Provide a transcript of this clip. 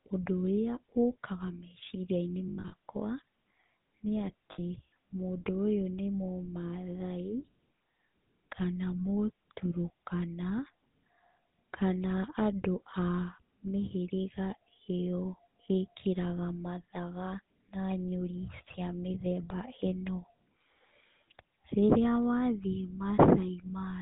ũndũrĩa ũkaga meciria-inĩ makwa, nĩ atĩ, mũndũ ũyũ nĩ mũmathai, kana mũturũkana, kana andũ a mĩhĩrĩga ĩyo ĩkĩraga mathaga na nyũri cia mĩthemba ĩno. Rĩrĩa wathiĩ Maasai mara,